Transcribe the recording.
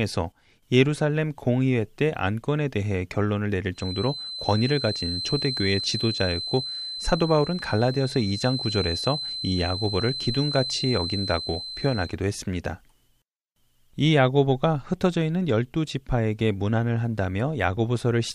예루살렘 공의회 때 안건에 대해 결론을 내릴 정도로 권위를 가진 초대교회 지도자였고 사도 바울은 갈라디아서 2장 9절에서 이 야고보를 기둥같이 여긴다고 표현하기도 했습니다. 이 야고보가 흩어져 있는 열두 지파에게 문안을 한다며 야고보서를